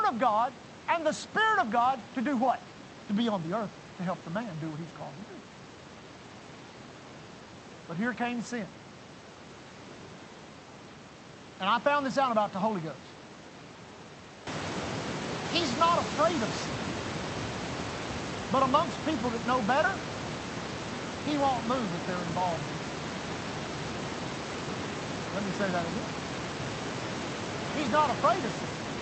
of God and the Spirit of God to do what? To be on the earth to help the man do what he's called to do. But here came sin. And I found this out about the Holy Ghost. He's not afraid of sin. But amongst people that know better, he won't move if they're involved in it. Let me say that again. He's not afraid of sin.